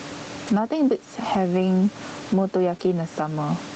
Nothing Beats having Motoyaki in The Summer